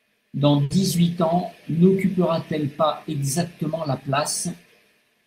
Dans dix-huit ans n’occupera-t-elle pas exactement la place?